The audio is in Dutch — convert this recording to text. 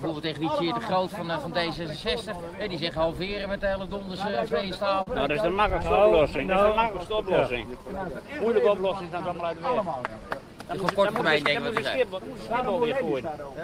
bijvoorbeeld tegen Richard de Groot van, eh, van D66? die zeggen halveren met de hele donderse eh, veestapel. Nou, dat is de makkelijkste nou, oplossing. Dat is de nou. makkelijkste oplossing. Moeilijke oplossing dan allemaal uit de weg. Dat moet kort termijn, denk ik. Dan moeten weer gooien.